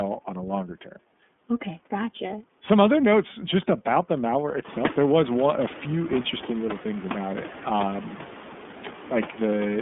fail on a longer term okay gotcha some other notes just about the malware itself there was one a few interesting little things about it um, like the